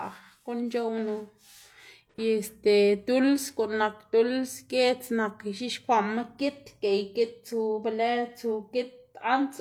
guꞌn c̲h̲ownu y este duls guꞌn nak duls giedz nak ix̱uxkwaꞌma git gey git tsu be lë tsu git ants